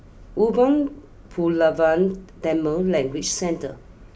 Umar Pulavar Tamil Language Centre